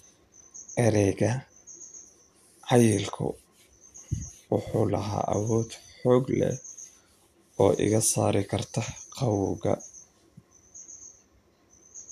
"Erayga cayilku wuxuu lahaa awood xoog leh oo iga saari karta qabowga.